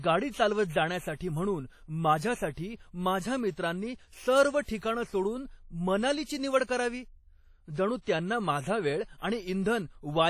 गाडी चालवत जाण्यासाठी म्हणून माझ्यासाठी माझ्या मित्रांनी सर्व ठिकाणं सोडून मनालीची निवड करावी? जणू त्यांना माझा वेळ आणि इंधन वाया